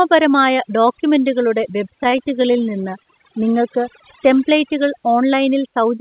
നിയമപരമായ ഡോക്യുമെന്റുകളുടെ വെബ്സൈറ്റുകളിൽ നിന്ന് നിങ്ങൾക്ക് ടെംപ്ലേറ്റുകൾ ഓൺലൈനിൽ